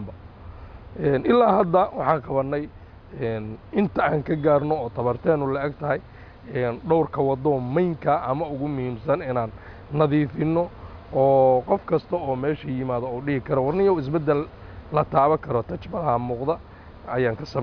ilaa hadda waxaan qabanay inta aan ka gaarno oo tabarteenu la eg tahay dhowrka wadoo maynka ama ugu muhiimsan inaan nadiifinno oo qof kasta oo meesha yimaada uu dhihi karo warniyo isbeddel la taaba karo tajbalaha muuqda ayaan ka